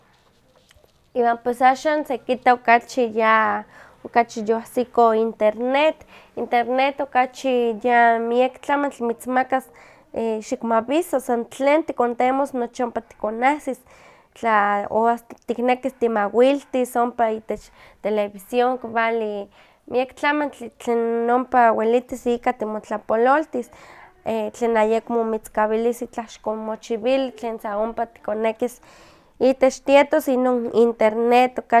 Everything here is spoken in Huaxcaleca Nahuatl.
iwan pues axan sekita okachi ya okachi yoahsiko internet, internet okachi ya miek tlamantli mitzmakas xikmawiso son tlen tikontemos nochi ompa tikonahsis, o asta tiknekis timawiltis ompa itech televisión kiwali miek tlamantli tlen ompa welitis ika timotlapololtis, tlen ayekmo mitzkawilis itlah xikonmochiwili tlen sa ompa tikonnekis itech tietos inon internet okachi